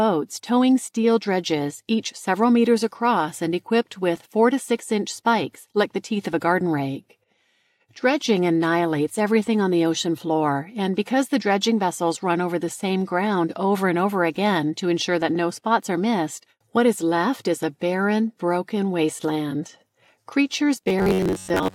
boats towing steel dredges, each several meters across and equipped with four to six inch spikes like the teeth of a garden rake. Dredging annihilates everything on the ocean floor, and because the dredging vessels run over the same ground over and over again to ensure that no spots are missed, what is left is a barren, broken wasteland. Creatures buried in the silt